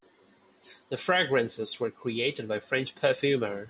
The fragrances were created by French perfumer